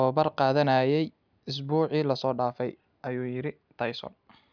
tababar qaadanayay usbuucii la soo dhaafay," ayuu yiri Tyson.